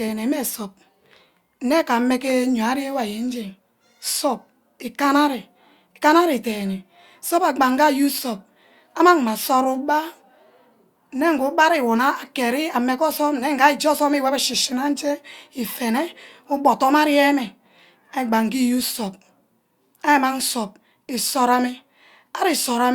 dene mmeh esogi, nme gameh gee nyoor amwh ayen nje, sup ikana ari, ikana ari dene, so abbe banga ause sup amang meh asara ugba, nne ngu ugbari iwuna akade iye ameh gee osume nne nge ari eje osume eh shi-shina nje ifene, ubor odum ari enh meh iri gbang gee e used sup. Ari imang nsup isara meh, ari sorah